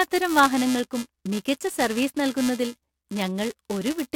എല്ലാത്തരം വാഹനങ്ങൾക്കും മികച്ച സർവീസ് നൽകുന്നതിൽ ഞങ്ങൾ ഒരു